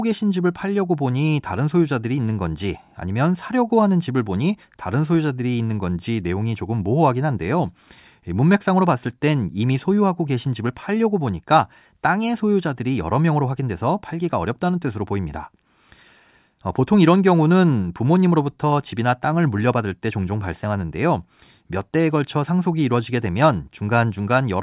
계신 집을 팔려고 보니 다른 소유자들이 있는 건지 아니면 사려고 하는 집을 보니 다른 소유자들이 있는 건지 내용이 조금 모호하긴 한데요. 문맥상으로 봤을 땐 이미 소유하고 계신 집을 팔려고 보니까 땅의 소유자들이 여러 명으로 확인돼서 팔기가 어렵다는 뜻으로 보입니다. 어, 보통 이런 경우는 부모님으로부터 집이나 땅을 물려받을 때 종종 발생하는데요. 몇 대에 걸쳐 상속이 이루어지게 되면 중간중간 여러